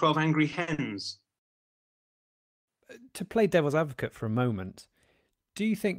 Twelve Angry Hens. Uh, to play devil's advocate for a moment, do you think